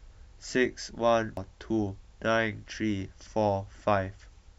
six one two nine three four five